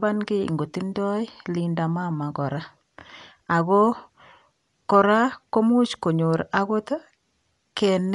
kiy ngotindoi linda mama kora, ako kora komuch konyor akot kenet